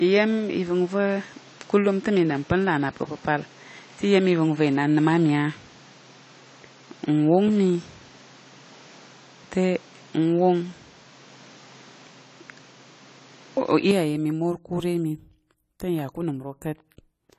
Ivəm ivəngvo kulum tə mə dom pa ngla kəpəpal tə ivəm ivəngva inan nəm amə a nwong mə tə ngwong o "iyaye" mə mor ku rə mə tə ngya ku unəm ro kat.